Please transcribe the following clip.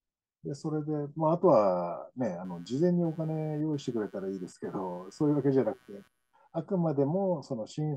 で、それで、まあ、あとはね、あの、事前にお金用意してくれたらいいですけど、そういうわけじゃなくて、あくまでも、その審